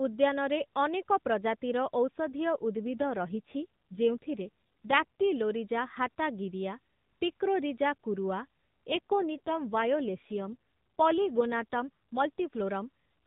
ଉଦ୍ୟାନରେ ଅନେକ ପ୍ରଜାତିର ଔଷଧୀୟ ଉଦ୍ଭିଦ ରହିଛି, ଯେଉଁଥିରେ Dactylorhiza hatagirea, Picrorhiza kurroa, Aconitum violaceum, Polygonatum multiflorum,